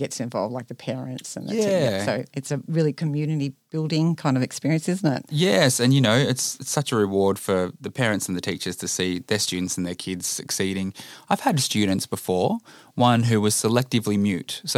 gets involved, like the parents and yeah. So it's a really community building kind of experience, isn't it? Yes, and you know it's, it's such a reward for the parents and the teachers to see their students and their kids succeeding. I've had students before, one who was selectively mute, so